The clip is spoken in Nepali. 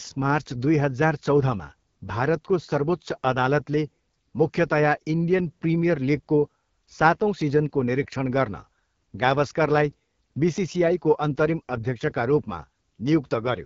मार्च दुई हजार चौधमा भारतको सर्वोच्च अदालतले मुख्यतया इन्डियन प्रिमियर लिगको सातौँ सिजनको निरीक्षण गर्न गावस्करलाई बिसिसिआईको अन्तरिम अध्यक्षका रूपमा नियुक्त गऱ्यो।